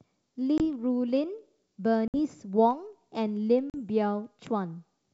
Li Rulin Bernice Wong and Lim Biow Chuan